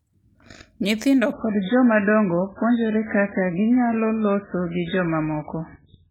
Nyithindo kod jomadongo puonjore kaka ginyalo loso gi jomamoko,